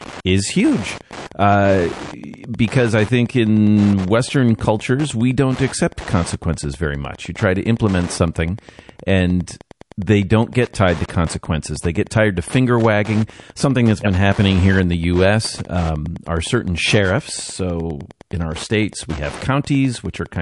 is huge. Uh, because I think in Western cultures, we don't accept consequences very much. You try to implement something and they don't get tied to consequences. They get tied to finger wagging, something that's yep. been happening here in the U.S. Um, are certain sheriffs. So in our states, we have counties, which are kind